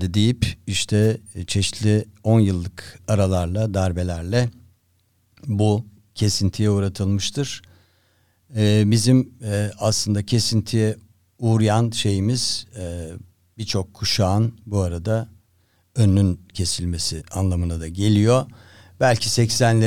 deyip işte e, çeşitli 10 yıllık aralarla darbelerle bu kesintiye uğratılmıştır. Ee, bizim e, aslında kesintiye uğrayan şeyimiz e, birçok kuşağın bu arada önünün kesilmesi anlamına da geliyor. Belki 80'leri